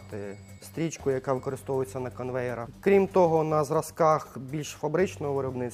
стрічку, яка використовується на конвейерах. Крім того, на зразках більш фабричного виробництва